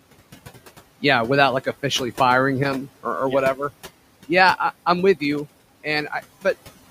Yeah, without like officially firing him or, or yeah. whatever. Yeah, I, am with you. And I, but